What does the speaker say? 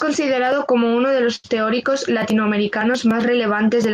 considerado como uno de los teóricos latinoamericanos más relevantes de